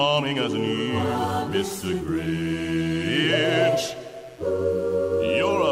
charming as an eel, Mr. Grinch.